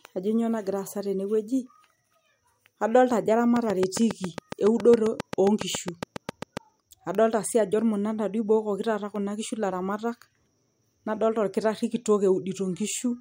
ajo nyoo nagira aasa tenewueji adolta ajo eramatare etiiki eudoto onkishu adolta sii ajo ormunanda duo eibokoki taata kuna kishu ilaramatak nadolta orkitarri kitok eudito nkishu